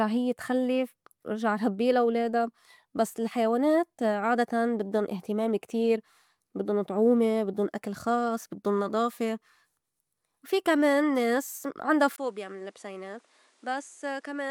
هيّ تخلّف وارجع هدّيلا ولادا. بس الحيوانات عادتاً بدُّن اهتمام كتير، بدُّن طعومه، بدُّن أكل خاص، بدُّن نضافه، في كمان ناس عندا فوبيا من البسينات بس كمان